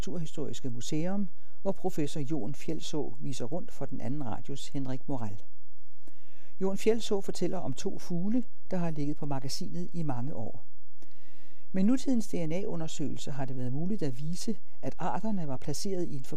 Naturhistoriske Museum, hvor professor Jon Fjeldså viser rundt for den anden radios Henrik Moral. Jon Fjeldså fortæller om to fugle, der har ligget på magasinet i mange år. Med nutidens dna undersøgelse har det været muligt at vise, at arterne var placeret i en